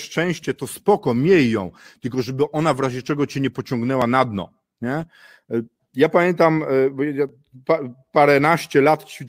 szczęście, to spoko, miej ją, tylko żeby ona w razie czego cię nie pociągnęła na dno. Nie? E, ja pamiętam, e, bo ja paręnaście lat